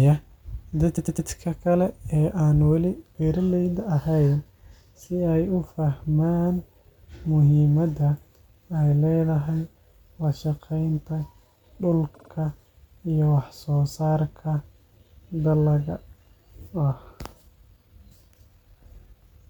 dadka kale ee aan wali beeraleyda ahayn si ay u fahmaan muhiimadda ay leedahay la shaqeynta dhulka iyo waxsoosaarka dalagga.